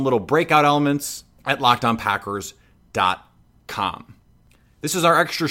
little breakout elements at LockedOnPackers.com. This is our extra